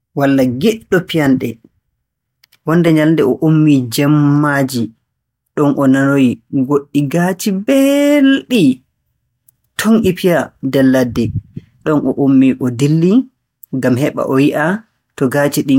walla giɗɗo piyanɗe. Wonnde nyalnde o ummii jemmaaji, ɗon o nanoyi goɗɗi gaaci belɗi ton e fiya ndr ladde. Ɗon o ummii o dilli ngam heɓa o yi'a to gaaci ɗin